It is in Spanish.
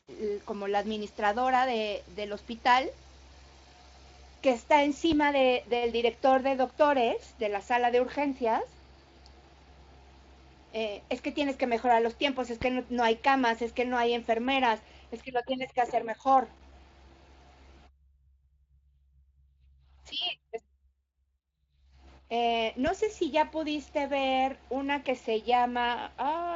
eh, como la administradora de, del hospital, que está encima de, del director de doctores de la sala de urgencias, eh, es que tienes que mejorar los tiempos, es que no, no, hay camas, es que no hay enfermeras, es que lo tienes que hacer mejor. Sí, eh, no sé si ya pudiste ver una que se llama, ay,